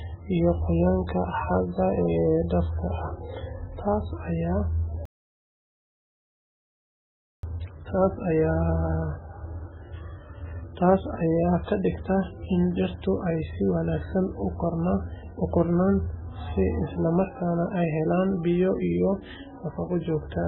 iyo qoyaanka xad dhaafka ah. Taas ayaa ka dhigaysa in dhirta ay si wanaagsan u koraan, isla markaana ay helaan biyo iyo nafaqo joogto